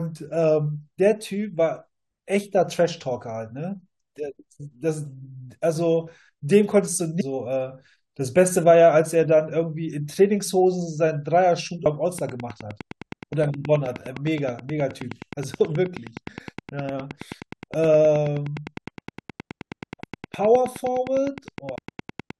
ähm, der Typ war echter Trash-Talker halt, ne? Der, das, also dem konntest du nichts also äh, das Beste war ja, als er dann irgendwie in Trainingshosen seinen Dreier-Shootout beim All-Star gemacht hat. Und dann gewonnen hat. Äh, mega, mega Typ. Also wirklich. Naja. Ähm, Power Forward, oh,